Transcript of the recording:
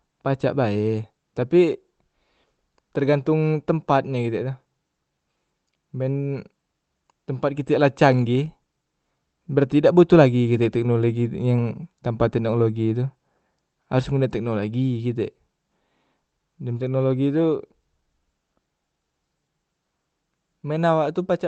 pacak bae tapi tergantong tempatnye kite tu, men tempat kite lah canggeh brarti dak botoh lagi kite teknologi yang tempat teknologi tu harus ngunde tekno lagi kite, dem teknologi tu men awak tu pacak-